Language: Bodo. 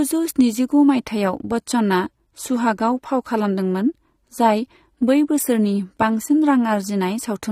स्निजिगु मायथाइयाव बच्चनआ सुहागआव फाव खालामदोंमोन जाय बै बोसोरनि बांसिन रां आर्जिनाय सावथुनमोन।